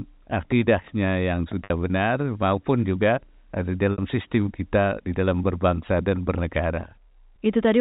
akidahnya yang sudah benar maupun juga ada dalam sistem kita di dalam berbangsa dan bernegara. Itu tadi